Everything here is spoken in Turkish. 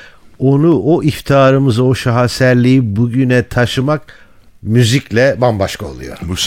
onu o iftiharımızı o şaheserliği bugüne taşımak müzikle bambaşka oluyor. Bu